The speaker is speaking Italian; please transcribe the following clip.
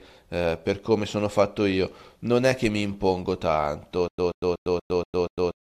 eh, per come sono fatto io, non è che mi impongo tanto, sceglie